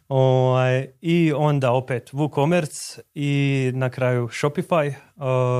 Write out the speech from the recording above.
Ovaj, I onda opet WooCommerce i na kraju Shopify. Eh,